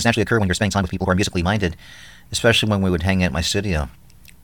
naturally occur when you're spending time with people who are musically minded, especially when we would hang out at my studio.